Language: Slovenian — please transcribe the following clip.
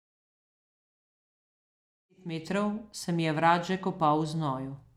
Ko sem naredil kakšnih deset metrov, se mi je vrat že kopal v znoju.